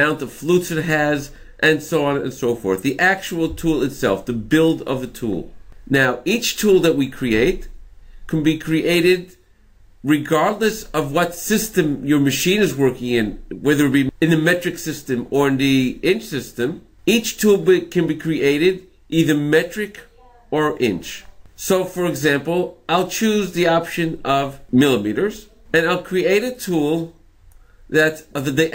amount of flutes it has, and so on and so forth. The actual tool itself, the build of the tool. Now, each tool that we create can be created regardless of what system your machine is working in, whether it be in the metric system or in the inch system, each tool bit can be created either metric or inch. So for example, I'll choose the option of millimeters and I'll create a tool that's the